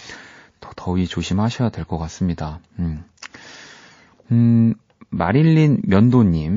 더 더위 조심하셔야 될 것 같습니다. 음. 음, 마릴린 면도님,